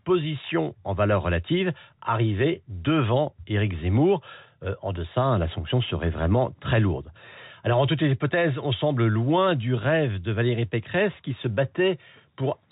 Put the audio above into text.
position en valeur relative arrivée devant Éric Zemmour. Euh, en deçà, la sanction serait vraiment très lourde. Alors en toutes les hypothèses, on semble loin du rêve de Valérie Pécresse qui se battait pour